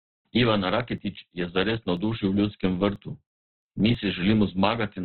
Ivan Rakitić je zares navdušil v Ljudskem vrtu: "Mi si želimo zmagati